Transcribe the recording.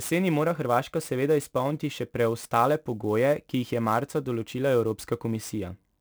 jeseni mora Hrvaška seveda izpolniti še preostale pogoje, ki jih je marca določila evropska komisija.